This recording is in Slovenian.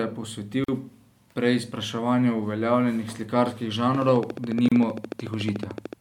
je posvetil preizpraševanju uveljavljenih slikarskih žanrov, denimo tihožitja.